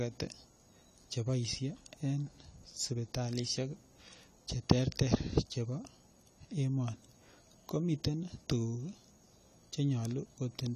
Che boisie en sipitalisiek Che terter chebo emoni ko miten tuguk Che nyolu kotindoi